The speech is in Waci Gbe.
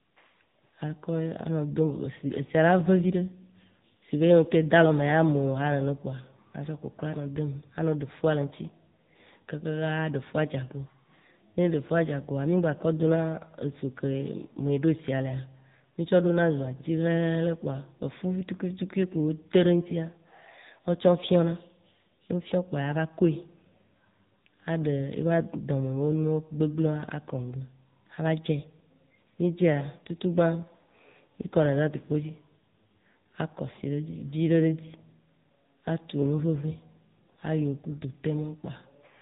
ya koe anɔ anɔ do esia la ve viɖe, si be ne wò ŋtɔ eda lɔ eme ya me wò ha nene kpoa, atsɔ kokloa nɔ de eme, anɔ ɖe fua le eŋti kakaka aɖe fua dza go. Ne ɖe fua dza goa, mi gba kɔ dena ezo ke me eɖo sia lea, mi tsɔ ɖona zɔa ŋti xlexlexle kpoa, efu vitukui vitukui kewo te ɖe eŋtia, woawo tsã wofiɔ̃na. Ne wo fiɔ̃ kpoa ava koe, aɖe ye ba dɔme be nu gbegblewoa akɔ ŋgbe, ava dzĩ, mì dzĩa, tutugbã, mì kɔnɛ ɖe adokpo dzi, akɔ si ɖe dzi viɖe ɖe dzi, atsu nu ʋeʋĩ, ayo ku dotɛ mɔwo kpoa